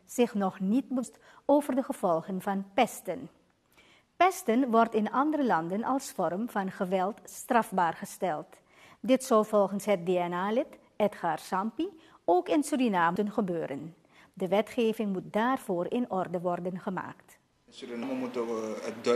zich nog niet bewust over de gevolgen van pesten. Pesten wordt in andere landen als vorm van geweld strafbaar gesteld. Dit zou volgens het DNA-lid Edgar Sampi ook in Suriname moeten gebeuren. De wetgeving moet daarvoor in orde worden gemaakt. In Suriname moeten we het